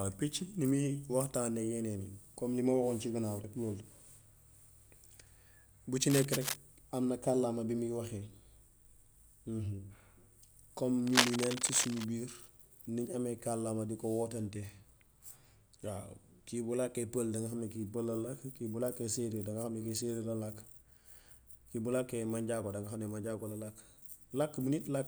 Waaw picc ni muy waxtaane yeneen yi comme li ma waxoon ci ginaar rekk loolu; bu ci nekk rekk am na kàllaama bu muy waxe comme ñuni neen ci suñu biir, niñ amee kàllaama di ko wooteentee waaw kii bu làkkee pël danga xam kii pullo la. Kii bu làkkee séeréer danga xam séeréer la làkk. Kii bu làkkee mànjaako danga xam mànjaako la làkk. Làkk bu nit làkk